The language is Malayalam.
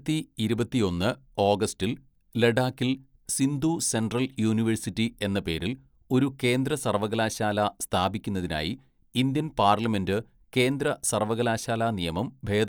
ഇരുപത്തിയൊന്ന് ഓഗസ്റ്റിൽ, ലഡാക്കിൽ സിന്ധു സെൻട്രൽ യൂണിവേഴ്സിറ്റി എന്ന പേരിൽ ഒരു കേന്ദ്ര സർവ്വകലാശാല സ്ഥാപിക്കുന്നതിനായി ഇന്ത്യൻ പാർലമെന്റ് കേന്ദ്രസർവ്വകലാശാലാനിയമം